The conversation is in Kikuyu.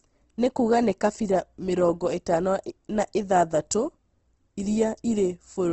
nĩkuga nĩ kabira mĩrongo ĩtano na ithathatũ iria irĩ bũrũri